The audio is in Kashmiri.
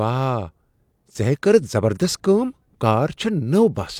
واہ! ژےٚ ہے کٔرتھ زبردست کٲم۔ کار چھےٚ نٔو باسان!